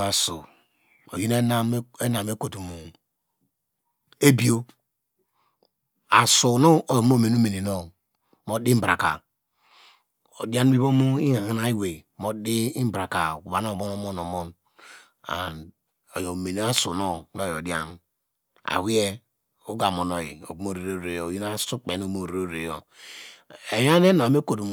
masu oyi ema mekotomo ebiyo asu nu oyi ova mo mi neomene no mo di braka modian mo lvom lhain na ewei, modi ibraka baw nu omo omon wud oyo omane asu nu no oyi odia awiye ogamonoyi okomo rere orere yo oyin asukpi do eyen evan ma kotomo